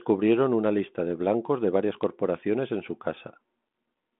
descubrieron una lista de blancos de varias corporaciones en su casa.